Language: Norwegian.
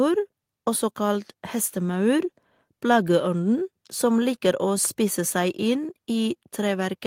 også kalt hestemaur, plageånden som liker å spise seg inn i treverket?